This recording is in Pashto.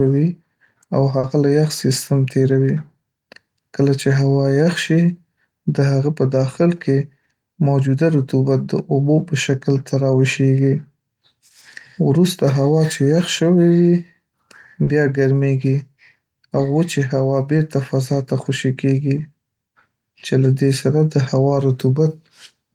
او هغه له یخ سیستم تېروي. کله چې هوا یخ شي، د هغې په داخل کې موجوده رطوبت د اوبو په شکل تراوشیږي، وروسته، هوا چې یخ شوې وي، بیا ګرمېږي او وچې هوا بیرته فضا ته خوشې کېږي، چې له دې سره د هوا رطوبت